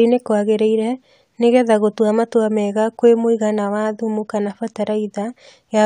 nïkwagïrïire nïgetha gûtua matua mega kwïmûigana wa thumu kana bataraitha ya